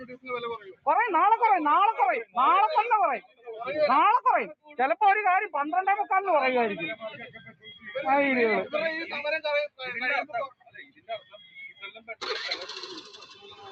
കുറയും നാളെ കുറയും നാളെ കുറയും നാളെ തന്നെ കുറയും നാളെ കുറയും ചിലപ്പോ ഒരു കാര്യം പന്ത്രണ്ടേ മുക്കാലിന് പറയുമായിരിക്കും